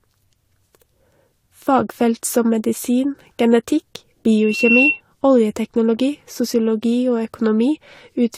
Fagfelt som medisin , genetikk, biokjemi, oljeteknologi, sosiologi og økonomi